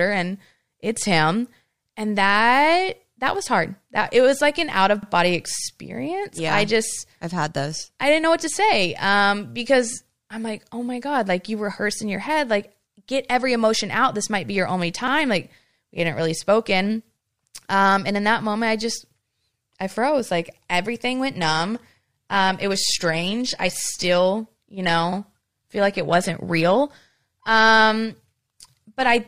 and it's him. And that that was hard. That it was like an out of body experience. Yeah. I just I've had those. I didn't know what to say. Um, because I'm like, oh my God, like you rehearse in your head, like get every emotion out. This might be your only time. Like we hadn't really spoken. Um, and in that moment, I just, I froze. Like everything went numb. Um, it was strange. I still, you know, feel like it wasn't real. Um, but I think